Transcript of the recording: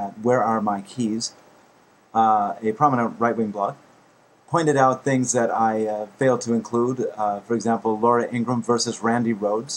uh, Where Are My Keys, uh, a prominent right wing blog, pointed out things that I uh, failed to include. Uh, for example, Laura Ingraham versus Randi Rhodes.